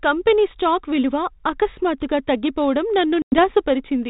Company stock విలువ అకస్మాత్తుగా తగ్గిపోవడం నన్ను నిరాశపరిచింది.